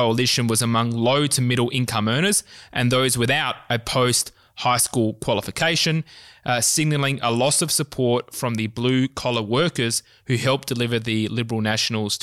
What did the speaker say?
coalition was among low to middle income earners and those without a post high school qualification, uh, signaling a loss of support from the blue collar workers who helped deliver the Liberal Nationals